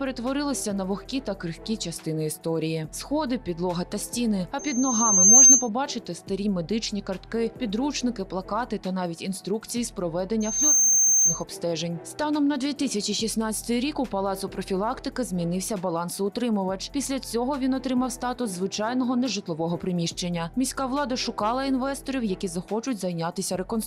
перетворили перетворилися на вогкі та крихкі частини історії: сходи, підлога та стіни. А під ногами можна побачити старі медичні картки, підручники, плакати та навіть інструкції з проведення флюорографічних обстежень. Станом на 2016 рік у палацу профілактики змінився балансоутримувач. Після цього він отримав статус звичайного нежитлового приміщення. Міська влада шукала інвесторів, які захочуть зайнятися